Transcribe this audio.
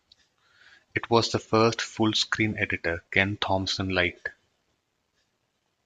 It was the first full screen editor Ken Thompson liked.